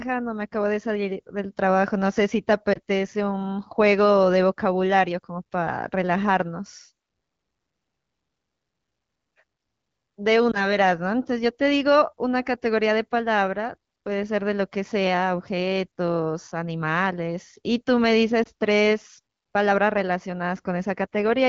relajándome, acabo de salir del trabajo. No sé si te apetece un juego de vocabulario como para relajarnos. De una, verás, ¿no? Entonces yo te digo una categoría de palabra, puede ser de lo que sea, objetos, animales, y tú me dices tres palabras relacionadas con esa categoría